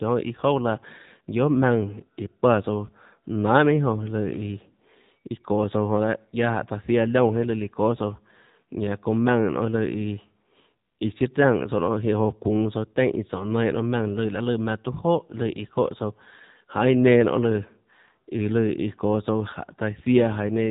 tionhâ iã jouà laã guiohà maùnã iã páhã tsouã nanhà minhà jonã lùã iã iâ çoå tsouã jonã dehâ guiaâ jáhå taâ ziaã liónã jeinhâ líã çóâ tsouã ñanã çounã maùnã lùã iãiâ siâ ranè tsouã nonê jonã çuunå tsouã teínhã iã tsónå nainã nonê lùã laê lùã maùnã tuâ jóhà lùã iã çóhã tsouã jaê iã nenã nonê lùã iã lùã iã çoå tsouã jáhå taã ziaã jaå iã nenã